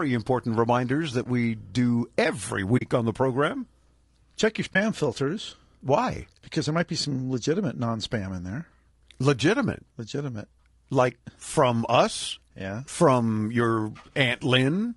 important reminders that we do every week on the program. Check your spam filters. Why? Because there might be some legitimate non spam in there. Legitimate. Legitimate. Like from us? Yeah. From your Aunt Lynn?